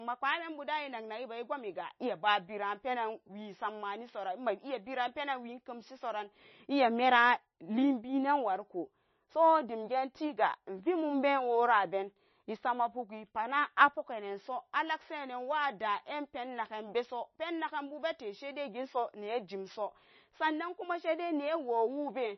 akpam minbu duniga iya babiran saran linbin newariko so demgentiga invemonbe wora a ben isamapulai apukene so wada enpen naganbu bele saiken sonten so sannan kuman sai dai wo ben